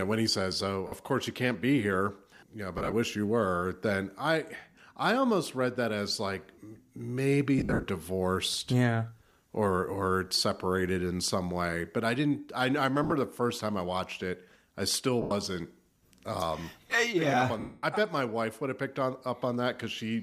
know, when he says, "Oh, of course you can't be here," you know, but I wish you were. Then I, I almost read that as like maybe they're divorced. Yeah or or it's separated in some way. But I didn't. I, I remember the first time I watched it, I still wasn't. Um, yeah. on I bet my wife would have picked on, up on that because she